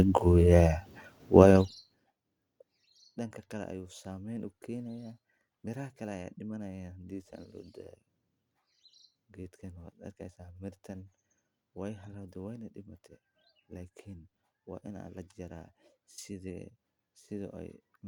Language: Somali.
goya wayo danka kale ayu samen u kenaya miraha kale aya dimanaya geedkan waa arki hasa mirtan we xumate wexumate wena dimate lakin waa lajara sitha ee